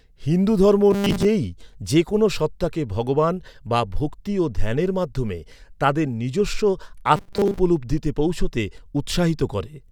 হিন্দুধর্ম নিজেই যেকোন সত্তাকে ভগবান বা ভক্তি ও ধ্যানের মাধ্যমে তাদের নিজস্ব আত্ম উপলব্ধিতে পৌঁছতে উৎসাহিত করে।